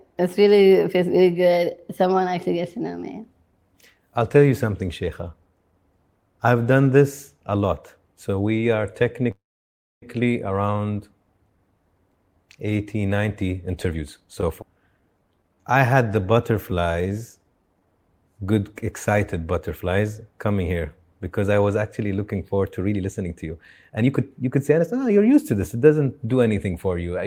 it's really it feels really good. Someone actually gets to know me. I'll tell you something, Sheikha. I've done this a lot. So we are technically around 80, 90 interviews so far. I had the butterflies, good, excited butterflies coming here because I was actually looking forward to really listening to you. And you could you could say, Anas, oh, you're used to this. It doesn't do anything for you. I,